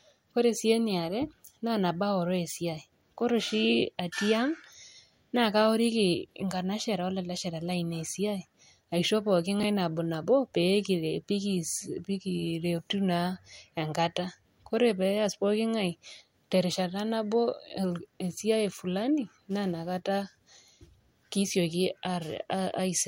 ore sii eniare, naa tenaoroo esiai. Kore oshi atii ang', naa kaoriki inkanashera o lalashera lainei esiai aisho pookin ng'ai nabonabo peekiretu naa enkata. Kore pee eas pooki ng'ai terishata nabo esiai fulani, na nakata kisioki